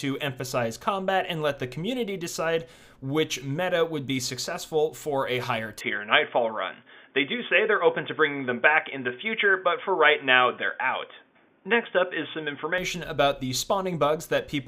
to emphasize combat and let the community decide which meta would be successful for a higher tier Nightfall run. They do say they're open to bringing them back in the future, but for right now, they're out. Next up is some information about the spawning bugs that people